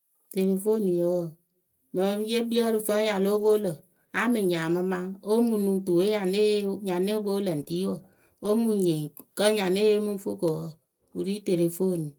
Telefoniyǝ wǝǝ mɨŋ ye kpii ǝ rɨ fǝŋ ya lóo pwo lǝ a mɨ nhyɩŋ a mɨ maŋ o mɨ nuŋ tuwe ya nóo pwo lǝ̈ ŋ tii wǝ a mɨ nyɩŋ kǝ́ ya née yee mɨŋ fɨ ko wǝǝ. wǝ ri telefoni.